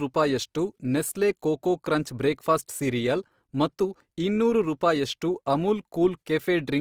ರೂಪಾಯಷ್ಟು Nestle Koko Krunch breakfast cereal ಮತ್ತು ಇನ್ನೂರು ರೂಪಾಯಷ್ಟು ಅಮುಲ್ ಕೂಲ್ ಕೆಫೆ಼